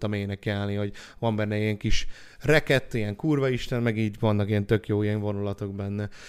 énekelni, hogy van benne ilyen kis rekett, ilyen kurva isten, meg így vannak ilyen tök jó ilyen vonulatok benne.